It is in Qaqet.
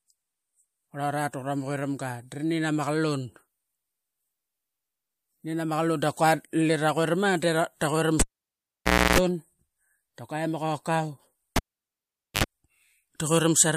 duqurama queramga dranin ama qalun dap qua delira raquirama dera queram qalun dap qua qokau taqueram